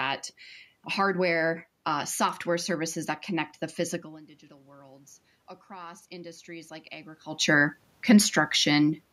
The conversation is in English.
that hardware uh, software services that connect the physical and digital worlds across industries like agriculture, construction,